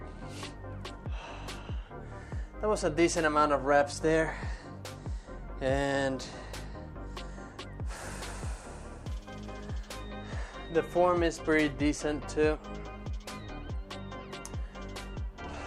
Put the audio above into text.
That was a decent amount of reps there. And The form is pretty decent too.